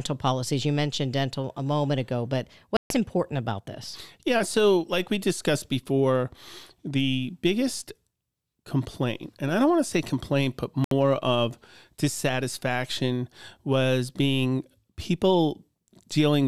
policies? You mentioned dental a moment ago, but what's important about this? Yeah, so like we discussed before, the biggest complaint, and I don't want to say complaint, but more of dissatisfaction was being people dealing